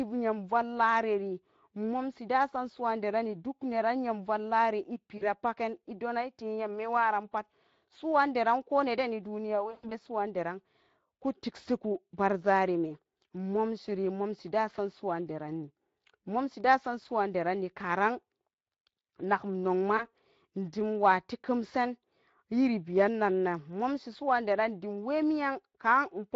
Iyamvallarari nmmansi dasan su ran deranni dokneran nyan vallare iperapaken idonan iteyammi waranpa'r soran dedaran koh ticshi vallareme immunshiri nmmusha da samsurani karun nakumnoma injimwa tikemsan demwemmiyan karokpugan